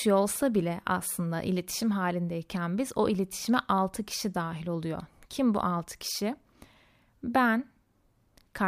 olsa bile aslında iletişim halindeyken biz o iletişime 6 kişi dahil oluyor. Kim bu 6 kişi? Ben,